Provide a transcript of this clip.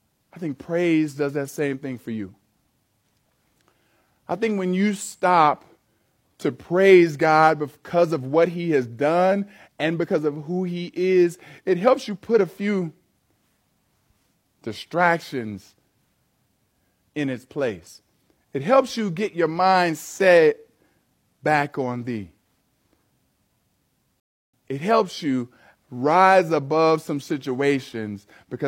I think praise does that same thing for you. I think when you stop to praise God because of what He has done and because of who He is, it helps you put a few distractions in its place. It helps you get your mind set back on thee. It helps you rise above some situations because,